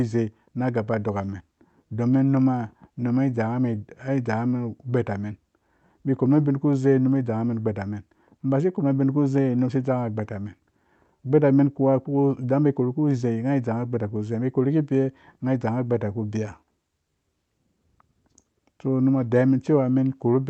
zei na gaba a dɔɔkamen. domin unuma unum aii dzangha ugbe ta bma bai si korumin ubin ku zei. unum asi dzaa nghamen ugbetanen. ugbetamen kuwa bai kore ku zei ngha dzaa ngha ku zeya bai kore ki bewe ngha dzaa gbeta ku boweha. so unum adeiyiwamen cewa umen koru ubin